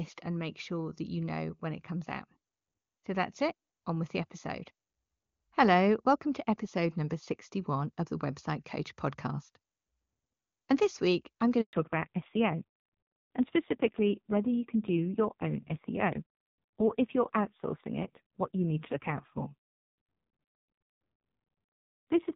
list and make sure that you know when it comes out. So that's it. On with the episode. Hello, welcome to episode number 61 of the Website Coach podcast. And this week, I'm going talk about SEO and specifically whether you can do your own SEO or if you're outsourcing it, what you need to look out for. This is